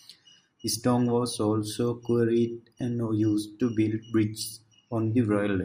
Stone was also quarried and used to build bridges on the railway.